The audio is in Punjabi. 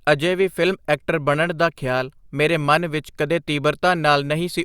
ਅਜੇ ਵੀ ਫਿਲਮ ਐਕਟਰ ਬਣਨ ਦਾ ਖਿਆਲ ਮੇਰੇ ਮਨ ਵਿਚ ਕਦੇ ਤੀਬਰਤਾ ਨਾਲ ਨਹੀਂ ਸੀ